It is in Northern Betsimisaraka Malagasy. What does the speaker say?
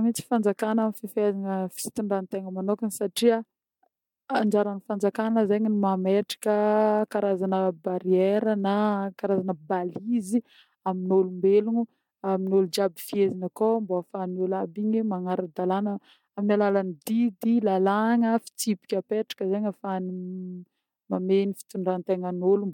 mintsy fanjakana amin'ny fifehezana fitondran-tegna manôkagna satria anjaran'ny fanjakana zany mametraka karazagna barrière na karazagna balise amin'olombelogno, amin'ôlo jiaby fehezigny akô mbô ahafahan'ôlo aby igny magnara-dalagna amin'ny alalan'ny didy, lalàgna, fitsipika apetraka zegny ahafahany mamehy ny fitondran-tegnan'ôlo mbô